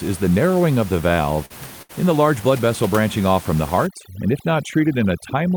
is the narrowing of the valve in the large blood vessel branching off from the heart, and if not treated in a timely and appropriate